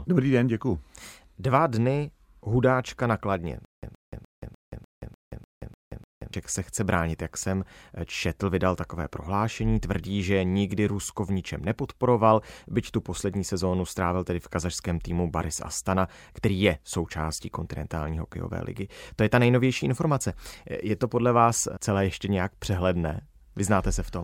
Dobrý den, děkuji. Dva dny Hudáčka nakladně. Hudáček se chce bránit. Jak jsem četl, vydal takové prohlášení, tvrdí, že nikdy Rusko v ničem nepodporoval, byť tu poslední sezónu strávil tedy v kazašském týmu Baris Astana, který je součástí kontinentální hokejové ligy. To je ta nejnovější informace. Je to podle vás celé ještě nějak přehledné? Vyznáte se v tom?